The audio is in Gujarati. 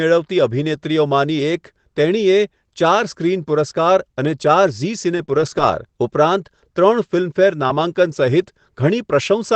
મેળવતી અભિનેત્રીઓમાંથી એક, તેણીએ ચાર સ્ક્રિન પુરસ્કાર અને ચાર ઝી સિને પુરસ્કાર, ઉપરાંત ત્રણ ફિલ્મફેર નામાંકન સહિત ઘણી પ્રશંસા